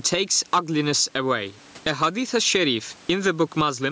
takes ugliness away. A Hadith al-Sharif in the book Muslim